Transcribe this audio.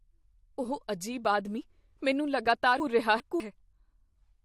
ਉਹ ਅਜੀਬ ਆਦਮੀ ਮੈਨੂੰ ਲਗਾਤਾਰ ਘੂਰ ਰਿਹਾ ਹੈ।